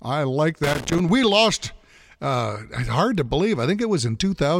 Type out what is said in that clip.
I like that tune. We lost. Uh, hard to believe. I think it was in